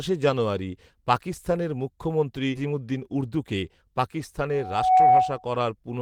জানুয়ারি পাকিস্তানের মুখ্যমন্ত্রী নাজিমুদ্দিন উর্দুকে পাকিস্তানের রাষ্ট্রভাষা করার